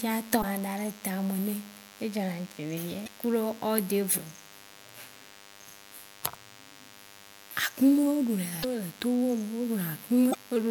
a tɔlã ɖe ta me nɛ, eye dzɔna dzi na nyea kudo hors d'oeuvre. Akume o ɖunɛ le le Togo me. O ɖuna akume, o ɖu